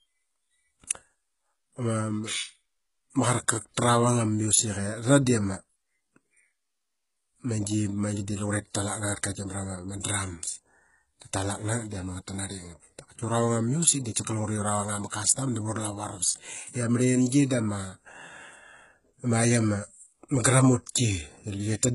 qarakarakta ravang ama music era de ra di amagi ba magi. Dii lungre ta talak nangat kati marama drums. Talak nangat de ama qaqat tanarli. dap kati uru ravang ama music de qati ura vanga ma custom navura lavu aravas. I ama arlengi da ma qi ma gramutki i luqe ta